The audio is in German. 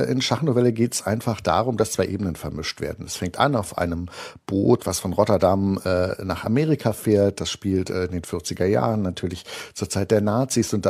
in Schachnovelle geht es einfach darum, dass zwei Ebenen vermischt werden. Es fängt an auf einem Boot, was von Rotterdam äh, nach Amerika fährt. Das spielt äh, in den 40er Jahren natürlich zur Zeit der Nazis. Und da